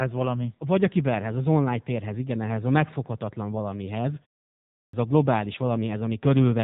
valami. Vagy a kiberhez, az online térhez, igen, ehhez a megfoghatatlan valamihez, ez a globális valamihez, ami körülvesz